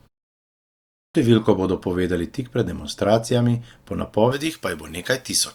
številko bodo povedali tik pred demonstracijami, po napovedih pa jih bo nekaj tisoč.